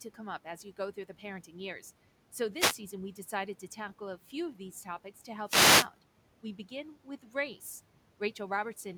to come up as you go through the parenting years. So this season, we decided to tackle a few of these topics to help you out. We begin with race. Rachel Robertson